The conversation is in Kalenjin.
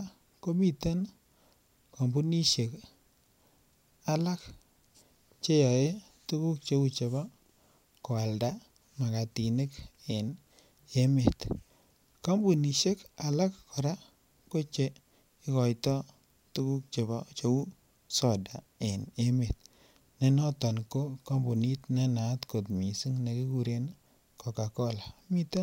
komiten kampunisiek alak cheyae tuguk cheuu chebo koalda magatinik en Emmet. Kampunisiek alak kora ko I koito tuguk cheuu chebo soda en emeet. Ko noton kampunit ne naat kot missing nekikuren Coca-Cola miten